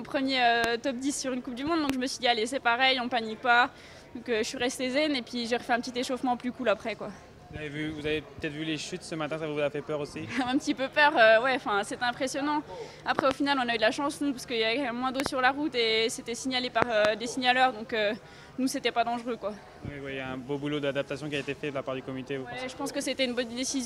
premier euh, top 10 sur une Coupe du Monde, donc je me suis dit allez c'est pareil, on panique pas. Donc je suis restée zen et puis j'ai refait un petit échauffement plus cool après quoi. Vous avez, peut-être vu les chutes ce matin, ça vous a fait peur aussi Un petit peu peur, euh, ouais, enfin c'est impressionnant. Après au final on a eu de la chance nous parce qu'il y avait moins d'eau sur la route et c'était signalé par euh, des signaleurs donc euh, nous c'était pas dangereux quoi. Oui, il y a un beau boulot d'adaptation qui a été fait de la part du comité. je pense que c'était une bonne décision